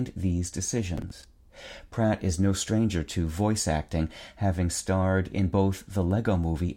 these decisions. Pratt is no stranger to voice acting, having starred in both the Lego movie